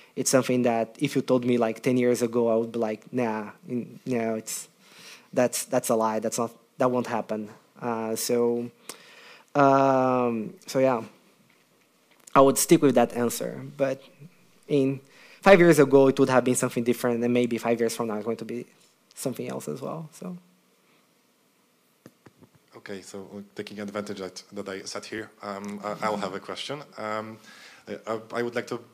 it's something that if you told me like 10 years ago i would be like nah you know it's that's that's a lie that's not that won't happen uh, so um, so yeah i would stick with that answer but in five years ago it would have been something different and maybe five years from now it's going to be something else as well. So. Okay, so taking advantage that, that I sat here, um, I, will have a question. Um, I, I, would like to